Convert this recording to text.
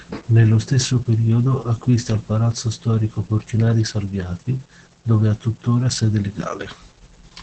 Nello stesso periodo acquista il palazzo storico Portinari Salviati, dove ha tuttora sede legale.